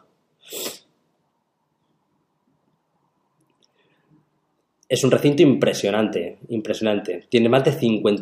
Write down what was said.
es un recinto impresionante, impresionante. Tiene más de 51.000